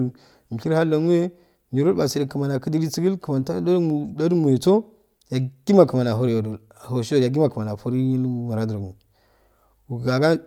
umshar hallogumo hey niro ilpasedo kmani akuduni sigul kmani tah dol tado du so yagima kmani ahorigol yaguma kmani aforh muradu roguh wawaga